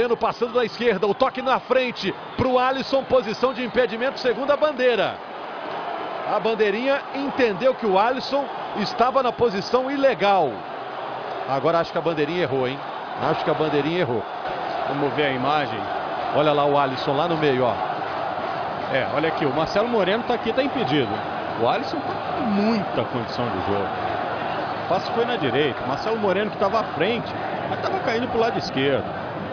Moreno passando na esquerda. O toque na frente para o Alisson. Posição de impedimento, segundo a bandeira. A bandeirinha entendeu que o Alisson estava na posição ilegal. Agora acho que a bandeirinha errou, hein? Acho que a bandeirinha errou. Vamos ver a imagem. Olha lá o Alisson lá no meio, ó. É, olha aqui, o Marcelo Moreno está aqui, está impedido. O Alisson está com muita condição de jogo. O passe foi na direita. Marcelo Moreno que estava à frente, mas estava caindo para o lado esquerdo.